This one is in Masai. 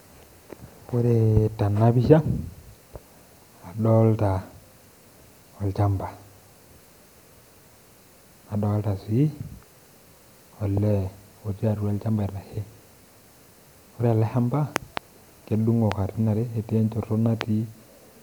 Ore tenapisha, adolta olchamba. Nadolta si, olee otii atua olchamba aitashe. Ore ele hamba, kedung'o katitin are, etii enchoto natii